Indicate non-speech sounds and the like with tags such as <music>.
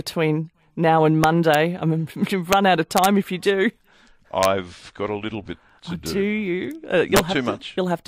between now and Monday. I mean, <laughs> you run out of time if you do. I've got a little bit to oh, do. Do you? Uh, you'll Not too to, much. You'll have to